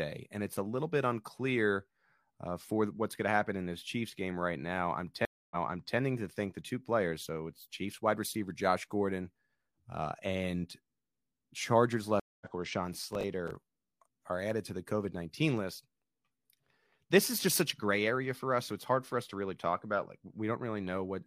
and it's a little bit unclear uh, for what's going to happen in this Chiefs game right now. I'm tending to think the two players, so it's Chiefs wide receiver Josh Gordon uh, and Chargers left tackle Rashawn Slater are added to the COVID 19 list. This is just such a gray area for us. So it's hard for us to really talk about. Like, we don't really know what